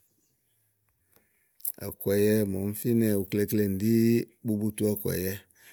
ɔ̀kùɛ̀yɛ màa ɔmi fínɛ ukleklenì ɖí bubutu ɔ̀kùɛ̀yɛ